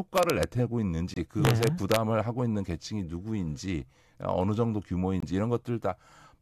효과를 내태고 있는지 그것에 네. 부담을 하고 있는 계층이 누구인지 어느 정도 규모인지 이런 것들 다